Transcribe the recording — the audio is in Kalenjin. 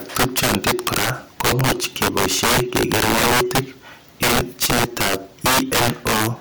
tupchondit kora komuch keboishe keker walutik eng' ginitab ENO3.